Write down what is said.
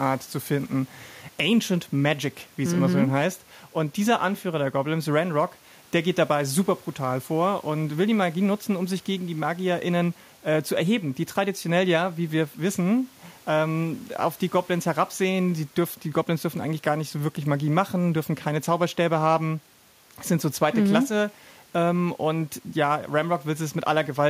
zu finden. Ancient Magic, wie es mhm. immer so heißt. Und dieser Anführer der Goblins, Renrock, der geht dabei super brutal vor und will die Magie nutzen, um sich gegen die MagierInnen äh, zu erheben, die traditionell ja, wie wir wissen, ähm, auf die Goblins herabsehen. Die, dürf, die Goblins dürfen eigentlich gar nicht so wirklich Magie machen, dürfen dürfen keine Zauberstäbe haben, sind so zweite mhm. Klasse. Ähm, und ja, Ramrock will es mit aller Gewalt